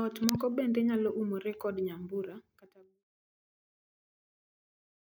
Joot moko bende nyalo umore kod nyambura kata guok ei onget achiel.